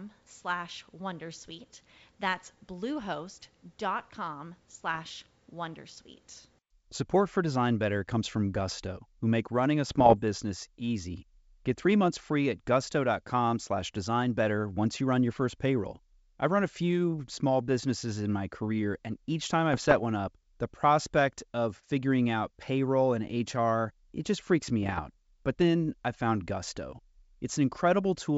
slash wondersuite. That's bluehost.com slash wondersuite. Support for Design Better comes from Gusto, who make running a small business easy. Get three months free at gusto.com slash design better once you run your first payroll. I've run a few small businesses in my career, and each time I've set one up, the prospect of figuring out payroll and HR, it just freaks me out. But then I found Gusto. It's an incredible tool